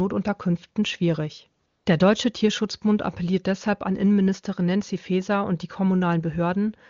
Notunterkünften schwierig. Der Deutsche Tierschutzbund appelliert deshalb an Innenministerin Nancy Faeser und die kommunalen Behörden,